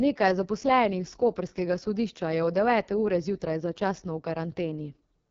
Nekaj zaposlenih s koprskega sodišča je od devete ure zjutraj začasno v karanteni.